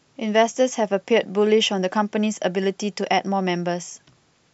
investors have appeared bullish on the company's ability to add more members